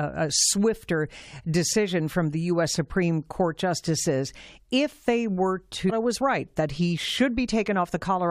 a, a swifter decision from the U.S. Supreme Court justices if they were to was right, that he should be taken off the Colorado